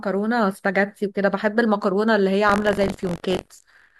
مكرونه سباجيتي وكده بحب المكرونه اللي هي عامله زي الفيونكات